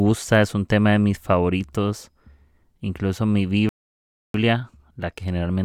gusta, es un tema de mis favoritos. Incluso mi Biblia, la que generalmente